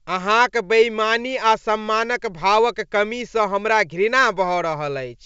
अहाँक बेईमानी आ सम्मान भाव क कमी सँ हमरा घृणा भऽ रहल अछि।